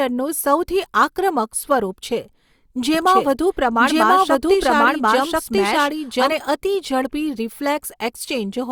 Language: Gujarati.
સૌથી આક્રમક સ્વરૂપ છે, જેમાં વધુ પ્રમાણમાં શક્તિશાળી જમ્પ સ્મેશ અને અતિ ઝડપી રિફ્લેક્સ એક્સચેન્જ